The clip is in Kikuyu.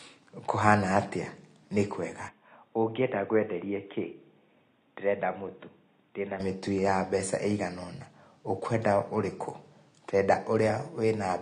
Kũhana atĩa? Nĩkwega. Ũngĩienda ngwenderie kĩ? Ndĩrenda mũtu. Ndĩna mĩtu ya mbeca ĩigana ũna. Ũkwenda ũrĩkũ? Ngwenda ũrĩa wĩ na